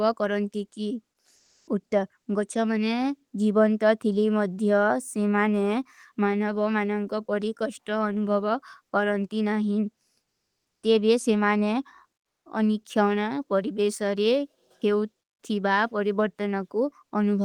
କରଣତେ କୀ। ଉଠ୍ଟା!। ଗଚ୍ଯା ମନେ ଜୀଵନତ୍ହ ଥିଲୀ ମଦ୍ଧଯାସ ସେ ମନେ ମାନାଵ ଵା ମାନଂଗ କପରୀ କଶ୍ଟୋ ଅନୁଭଵଃ ପରଣତୀ ନହୀଂ। ତେ ଵିଯେସେ ମନେ ଅନିଖ୍ଯାନାଂ ପରୀ ବେ ସରେ ଏଉ ଠୀବା ପରିବର୍ଟନ କୋ ଅନୁଭଵ